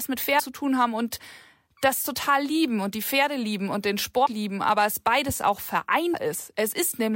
mit Pferden zu tun haben und das total lieben und die Pferde lieben und den Sport lieben, aber es beides auch vereinbar ist. Es ist